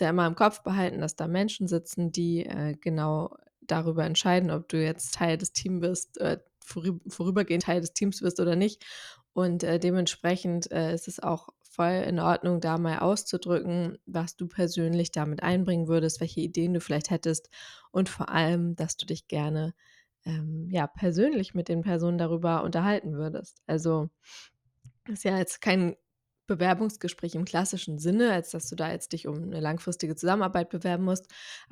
ja immer im Kopf behalten, dass da Menschen sitzen, die äh, genau darüber entscheiden, ob du jetzt Teil des Teams bist, äh, vorübergehend Teil des Teams bist oder nicht. Und äh, dementsprechend äh, ist es auch voll in Ordnung, da mal auszudrücken, was du persönlich damit einbringen würdest, welche Ideen du vielleicht hättest und vor allem, dass du dich gerne ähm, ja persönlich mit den Personen darüber unterhalten würdest. Also ist ja jetzt kein Bewerbungsgespräch im klassischen Sinne, als dass du da jetzt dich um eine langfristige Zusammenarbeit bewerben musst,